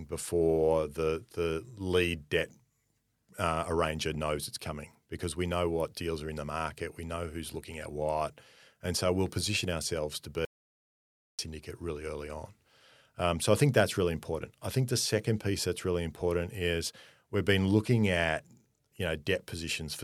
before the, the lead debt uh, arranger knows it's coming because we know what deals are in the market, we know who's looking at what. And so we'll position ourselves to be, syndicate really early on. Um, so I think that's really important. I think the second piece that's really important is we've been looking at you know debt positions for